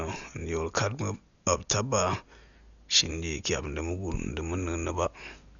na̱ ma̱ kat muop, muop taba shin die tiap nda̱ ma̱ gurum muk ba, ma̱ na̱an na̱ ba.